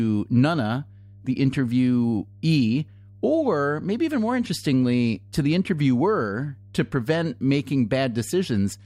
to Nana, the interviewee, or maybe even more interestingly, to the interviewer to prevent making bad decisions,